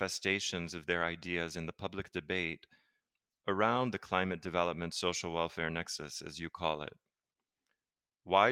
manifestations of their ideas in the public debate around the climate development social welfare nexus, as you call it. Why